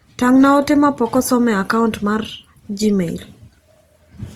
Tang' na ote ma pok osom e akount mara mar gmail.